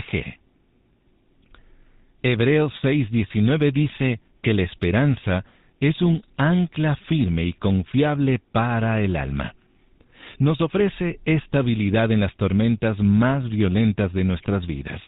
Hebreos 6:19 dice que la esperanza es un ancla firme y confiable para el alma nos ofrece estabilidad en las tormentas más violentas de nuestras vidas.